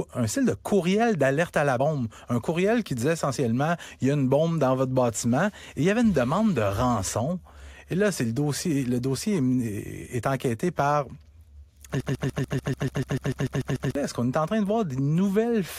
un style de courriel d'alerte à la bombe. Un courriel qui disait essentiellement il y a une bombe dans votre bâtiment et il y avait une demande de rançon. Et là, c'est le dossier. Le dossier est, enquêté par les Là, est-ce qu'on est en train de voir des nouvelles